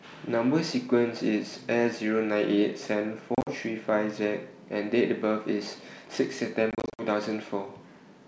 Number sequence IS S Zero nine eight seven four three five Z and Date of birth IS six September two thousand and four